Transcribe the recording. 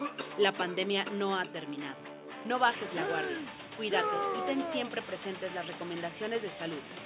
La pandemia no ha terminado. No bajes la guardia. Cuídate y ten siempre presentes las recomendaciones de salud.